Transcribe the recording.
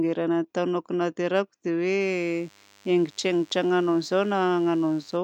fitsingerenan'ny taona nahaterahako dia hoe hiaingitraingitra hagnano an'izao na hagnano an'izao